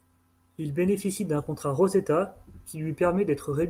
Il bénéficie d'un contrat Roseta, qui lui permet d'être